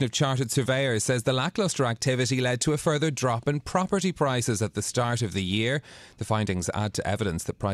of Chartered Surveyors says the lacklustre activity led to a further drop in property prices at the start of the year. The findings add to evidence that